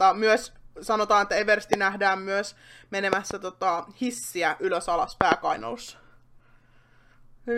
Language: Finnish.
myös sanotaan, että Eversti nähdään myös menemässä tota, hissiä ylös alas pääkainous.